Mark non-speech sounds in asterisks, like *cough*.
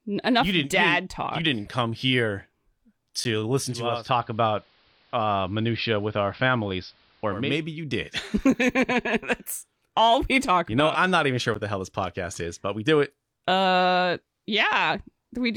Enough you didn't, dad you didn't, talk. You didn't come here to listen to us talk about uh, minutia with our families, or maybe you did. *laughs* *laughs* that's all we talk. You know, about. I'm not even sure what the hell this podcast is, but we do it. Uh, yeah, we do,